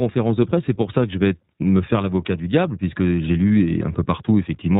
conférence de presse, c'est pour ça que je vais me faire l'avocat du diable, puisque j'ai lu un peu partout effectivement